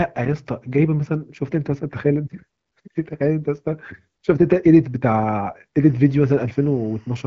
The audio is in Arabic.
لا يا اسطى جايبه مثلا شفت انت مثلا تخيل انت تخيل انت يا اسطى شفت انت اديت بتاع اديت فيديو مثلا 2012